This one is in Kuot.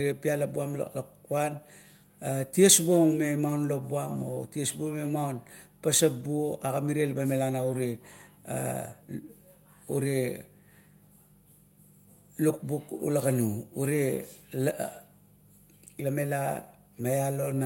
pialap buam to lakuan, ties buong memau lop buam oties buong memau pasap buo agamire labanmela nau ure, ure lukbuk ula ganu. Ure la mela maialo na